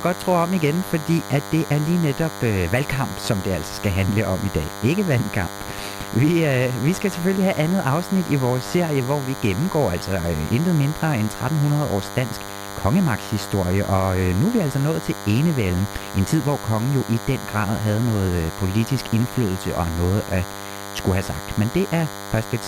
godt tro om igen, fordi at det er lige netop øh, valgkamp, som det altså skal handle om i dag. Ikke vandkamp. Vi, øh, vi skal selvfølgelig have andet afsnit i vores serie, hvor vi gennemgår altså øh, intet mindre end 1300 års dansk kongemagtshistorie. Og øh, nu er vi altså nået til enevælden. En tid, hvor kongen jo i den grad havde noget øh, politisk indflydelse og noget at øh, skulle have sagt. Men det er først lidt